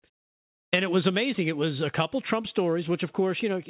And it was amazing. It was a couple Trump stories, which, of course, you know, you